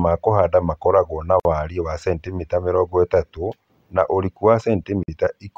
ma kũhanda makoragwo na wariĩ wa sentimita 30 na ũriku wa sentimita